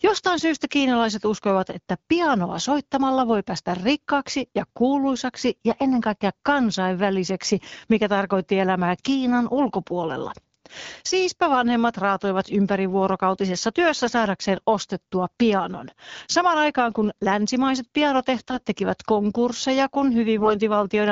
Jostain syystä kiinalaiset uskoivat, että pianoa soittamalla voi päästä rikkaaksi ja kuuluisaksi ja ennen kaikkea kansainväliseksi, mikä tarkoitti elämää Kiinan ulkopuolella – Siispä vanhemmat raatoivat ympärivuorokautisessa työssä saadakseen ostettua pianon. Samaan aikaan kun länsimaiset pianotehtaat tekivät konkursseja, kun hyvinvointivaltioiden